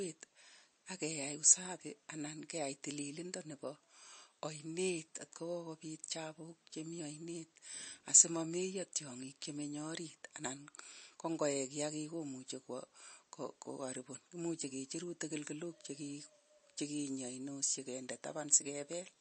ak keyai usapi anan keyai tililindo nebo ainet kokokopiit chabuk chemii ainet asimameiyo tyongik chemenye orit anan kongoek yakekomuchi kokorobun imuchi kecheru tagalgalok chemii ainok si gendee taban sikebel.